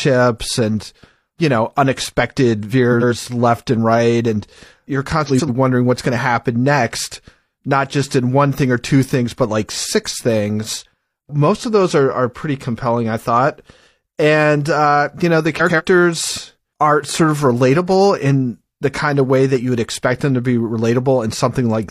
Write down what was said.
relationships and, you know, unexpected veers left and right. And you're constantly wondering what's going to happen next, not just in one thing or two things, but like six things. Most of those are, are pretty compelling, I thought. And, uh, you know, the characters are sort of relatable in the kind of way that you would expect them to be relatable in something like